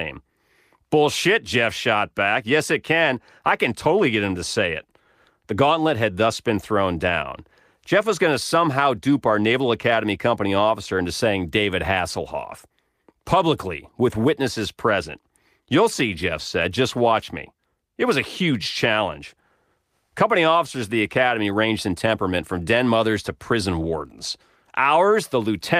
Bullshit, Jeff shot back. Yes, it can. I can totally get him to say it. The gauntlet had thus been thrown down. Jeff was going to somehow dupe our Naval Academy company officer into saying David Hasselhoff. Publicly, with witnesses present. You'll see, Jeff said. Just watch me. It was a huge challenge. Company officers of the Academy ranged in temperament from den mothers to prison wardens. Ours, the lieutenant,